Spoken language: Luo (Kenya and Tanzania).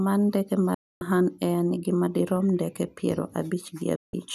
mar ndeke mar Mahan Air nigi madirom ndeke piero abich gi abich